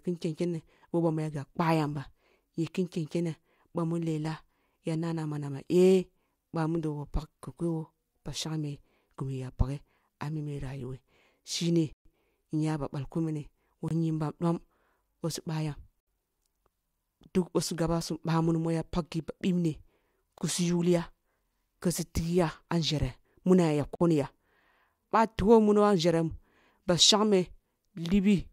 kin kenkene woh bamu ya gab kpa yamba nye kin ken kene ъamu lela ya nana ma eh ъa mudo wa pag kakoyo ghe mu iya paghe ah mimi rayuwe shine nya ba ъalkun mini woh nyibam nɗom woh su ъa yam duk boh su gaba sum bamun mu ya pag ghi ba bibne kisu yugli ya kisi tigya ah njere muna yag kuni ya boh a tigho muno ah njere ba shangme libi